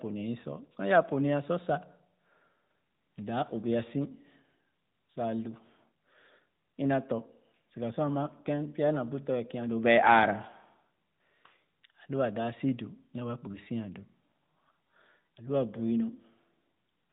ponya isɔ sor yaa po nya sɔ sa m da obia si sa lu-ina tɔ̃ siga sor a ma kén pya na butɔ̃ wɛɛ kia doo ba aara lo a daa si du ne wa kpiegi sia du a lu a biu nu